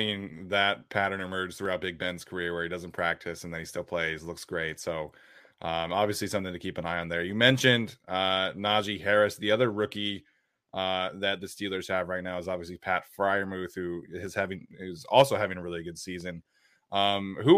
seen that pattern emerge throughout Big Ben's career where he doesn't practice and then he still plays, looks great. So, um, obviously, something to keep an eye on there. You mentioned uh, Najee Harris, the other rookie uh, that the Steelers have right now is obviously Pat Freiermuth, who is having is also having a really good season. Um, who